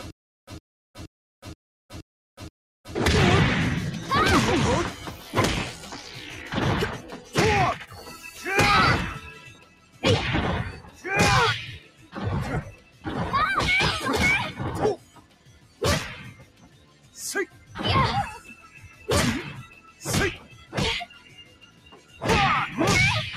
Ha!